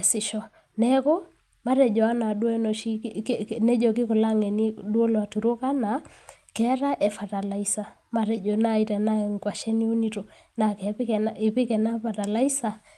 neeku matejo enaa duo enoshi nejeki kulo ang`eni duo ilaturok enaa keeta ee fertilizer matejo nayii tenaa inkuashen niunito naa ipik ena fertilizer